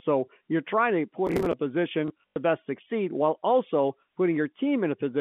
So you're trying to put him in a position to best succeed while also putting your team in a